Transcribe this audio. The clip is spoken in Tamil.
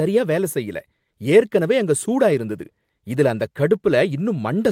சரியா வேலை செய்யல, ஏற்கனவே அங்க சூடா இருந்தது, இதுல அந்தக் கடுப்புல இன்னும் மண்ட